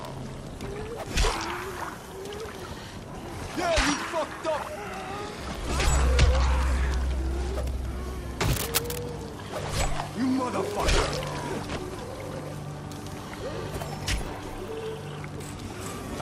Yeah, you fucked up! You motherfucker!